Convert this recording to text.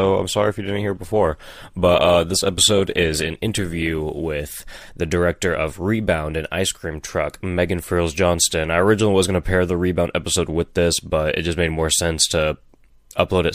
I'm sorry if you didn't hear before. But uh, this episode is an interview with the director of Rebound and Ice Cream Truck, Megan Freels Johnston. I originally was going to pair the Rebound episode with this, but it just made more sense to upload it